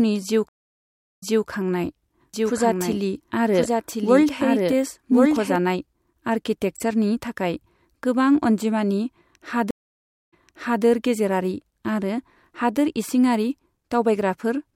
जिउ खांनाय, फुजाथिलि आरो वर्ल्ड हेरिटेज मुंख'जानाय आर्किटेक्सारनि थाखाय गोबां अनजिमानि हादोर गेजेरारि आरो हादोर इसिङारि दावबायग्राफोर